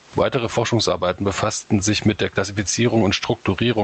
Weitere Forschungsarbeiten befassten sich mit der Klassifizierung und Strukturierung